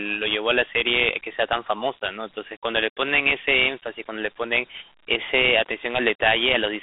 lo llevó a la serie a que sea tan famosa, ¿no? Entonces, cuando le ponen ese énfasis, cuando le ponen ese atención al detalle, a los